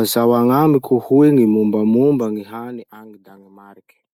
Lazao agnamiko hoe gny mombamomba gny hany agny Danemariky?